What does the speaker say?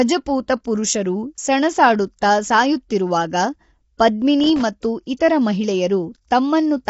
ರಜಪೂತ ಪುರುಷರು ಸೆನಸಾಡುತ್ತ ಸಾಯುತ್ತಿರುವಾಗ, ಪದ್ಮಿನಿ ಮತ್ತು ಇತರ ಮಹಿಳೆಯರು ತಮ್ಮನ್ನು